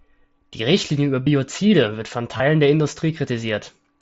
Die Richtlinie über Biozide wird von Teilen der Industrie kritisiert,